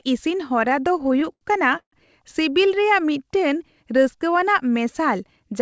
ᱤᱥᱤᱱ ᱦᱚᱨᱟ ᱫᱚ ᱦᱩᱭᱩᱜ ᱠᱟᱱᱟ ᱥᱤᱵᱤᱞ ᱨᱮᱭᱟᱜ ᱢᱤᱫᱴᱟᱝ ᱨᱟᱹᱥᱠᱟᱹᱣᱟᱱᱟᱜ ᱢᱮᱥᱟᱞ